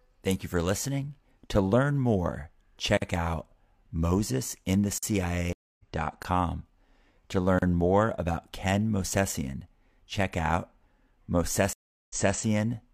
Thank you for listening. To learn more, check out mosesinthecia.com. To learn more about Ken Mosesian, check out mosesian.com.